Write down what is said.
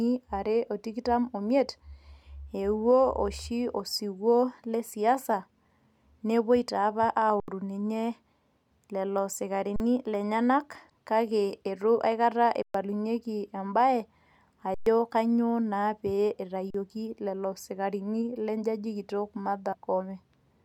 are o tikitam omiet eewuo oshi osiwuo lesiasa nepuoi taapa aoru ninye lelo sikarini lenyenak kake eitu aikata ibalunyieki embae ajo kanyio naa pee itayioki lelo sikarini lenjaji kitok Martha koome.